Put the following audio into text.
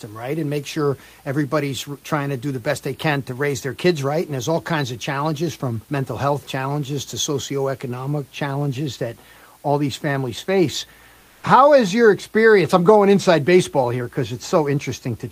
right? And make sure everybody's trying to do the best they can to raise their kids right. And there's all kinds of challenges from mental health challenges to socioeconomic challenges that all these families face. How is your experience? I'm going inside baseball here because it's so interesting to chat